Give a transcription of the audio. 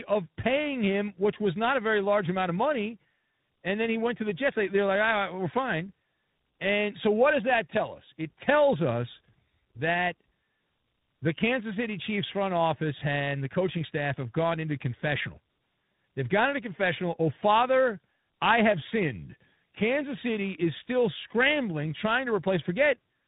of paying him, which was not a very large amount of money. And then he went to the Jets. They, they're like, all right, we're fine. And so, what does that tell us? It tells us that the Kansas City Chiefs front office and the coaching staff have gone into confessional. They've gone into confessional. Oh, Father, I have sinned. Kansas City is still scrambling, trying to replace, forget